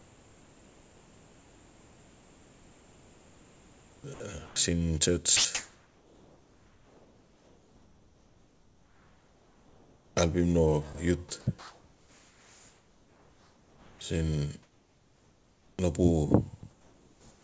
siin churchalpim no siin no pu